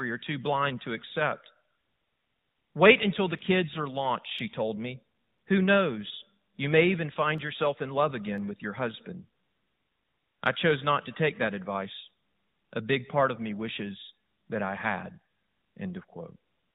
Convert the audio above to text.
or too blind to accept. Wait until the kids are launched, she told me. Who knows? You may even find yourself in love again with your husband. I chose not to take that advice. A big part of me wishes that I had. End of quote.